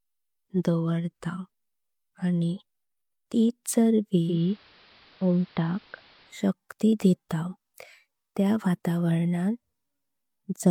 डोवर्ता आनी ती चर्बी उंटाक शक्ति। दीता त्या वातावरणान